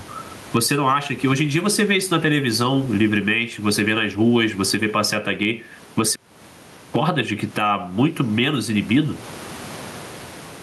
você não acha que, hoje em dia você vê isso na televisão livremente, você vê nas ruas, você vê passeata gay, você, discorda de que tá muito menos inibido?